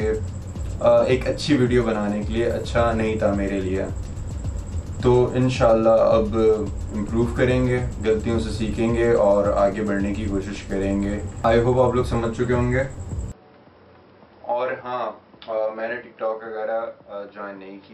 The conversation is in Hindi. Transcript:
कि एक अच्छी वीडियो बनाने के लिए अच्छा नहीं था मेरे लिए तो इन अब इम्प्रूव करेंगे गलतियों से सीखेंगे और आगे बढ़ने की कोशिश करेंगे आई होप आप लोग समझ चुके होंगे और हाँ मैंने टिकटॉक वगैरह ज्वाइन नहीं